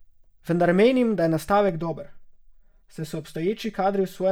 Vendar menim, da je nastavek dober, saj so obstoječi kadri v svojem